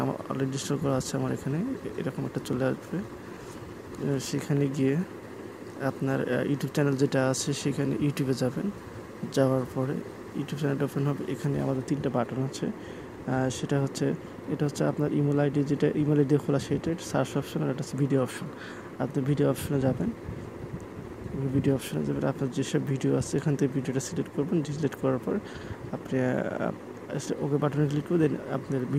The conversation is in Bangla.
আমার অলরেডি স্টোর করা আছে আমার এখানে এরকম একটা চলে আসবে সেখানে গিয়ে আপনার ইউটিউব চ্যানেল যেটা আছে সেখানে ইউটিউবে যাবেন যাওয়ার পরে ইউটিউব চ্যানেলটা ওপেন হবে এখানে আমাদের তিনটা বাটন আছে সেটা হচ্ছে এটা হচ্ছে আপনার ইমেল আইডি যেটা ইমেল আইডি খোলা সেটা সার্চ অপশন আর এটা হচ্ছে ভিডিও অপশন আপনি ভিডিও অপশনে যাবেন ভিডিও অপশনে যাবেন আপনার যেসব ভিডিও আছে এখান থেকে ভিডিওটা সিলেক্ট করবেন সিলেক্ট করার পর আপনি আচ্ছা, ওকে বাটনে ক্লিক করে দেন আপনার